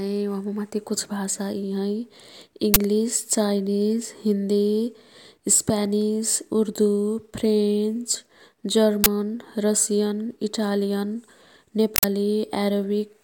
हैं। ओह्म मह्ती कुछ भाषा यी हैं। English, Chinese, Hindi, Spanish, Urdu, French, German, Russian, Italian, Nepali, अराबिक,